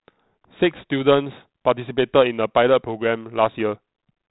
six students participated in a pilot programme last year